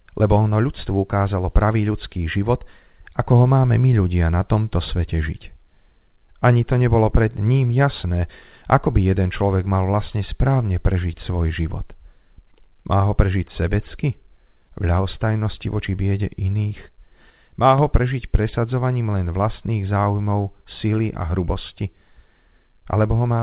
lebo ono ľudstvu ukázalo pravý ľudský život, ako ho máme my ľudia na tomto svete žiť. Ani to nebolo pred ním jasné, ako by jeden človek mal vlastne správne prežiť svoj život. Má ho prežiť sebecky? v ľahostajnosti voči biede iných, má ho prežiť presadzovaním len vlastných záujmov, sily a hrubosti, alebo ho má